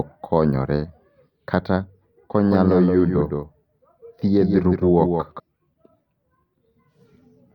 konyore, kata konyalo yudo thiedhruok.